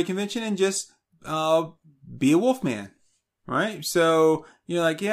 convention and just uh, be a wolf man right? So you're like,